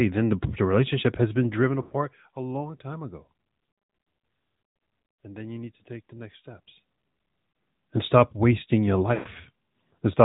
Then the, the relationship has been driven apart a long time ago. And then you need to take the next steps and stop wasting your life and